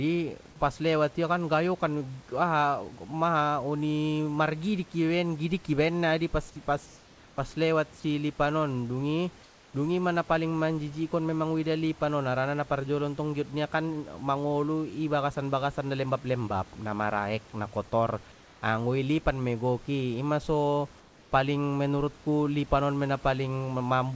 jadi pas lewat ia kan gayokan aha maha oni margidik gidik ibaen na adi pas-pas lewat si lipan on dungi-dungi na paling menjijikkon memang uida lipan on harana naprjolo ntong giot nia kan mangolu i bagasan bagasan na lembab lembab na maraek na kotor anggo i lipan mei gok i ima so, paling menurutku lipan on mei na paling mambuat